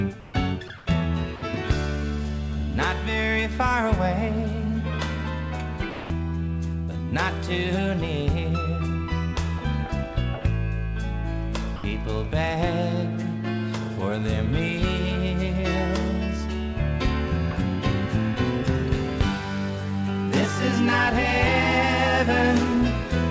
Not very far away But not too near People beg for their meat. heaven